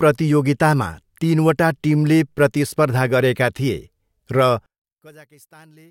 प्रतियोगितामा तिनवटा टिमले प्रतिस्पर्धा गरेका थिए र कजाकिस्तानले